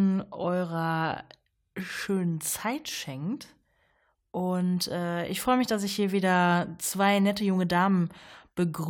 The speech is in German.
eurer schönen Zeit schenkt. Und äh, ich freue mich, dass ich hier wieder zwei nette junge Damen begrüßen